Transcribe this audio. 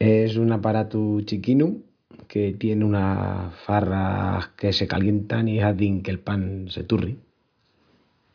Es un aparatu chiquinu que tien unas barras que se calientan i hazin que’l pan se turri.